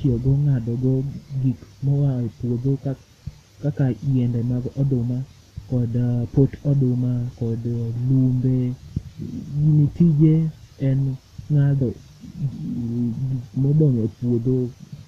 itiyogo ng'ado go gik moa e puodho kaka yiende mag oduma kod pot oduma, kod lumbe gini tije en ng'ado gik